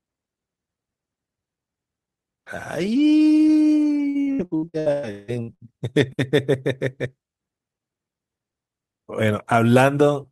Ay, me pucha, bien. Bueno, hablando,